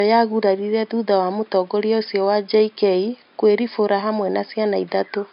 yagurarire thũtha wa mũtongoria ũcio wa JK kwĩribũra hamwe na ciana ithatũ